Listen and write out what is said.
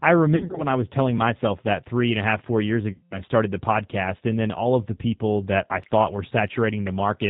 I remember when I was telling myself that three and a half four years ago started the podcast, and then all of the people that I thought were saturating the market